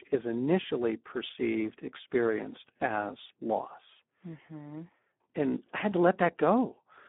is initially perceived, experienced as loss. Mm-hmm. And I had to let that go,